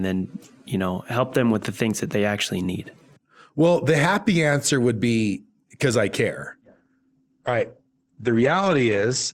then you know, help them with the things that they actually need? Well, the happy answer would be because I care. right? The reality is,